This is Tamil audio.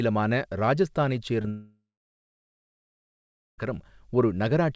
மாநிலமான ராஜஸ்தானைச் சேர்ந்த நகரம் ஒரு நகராட்சி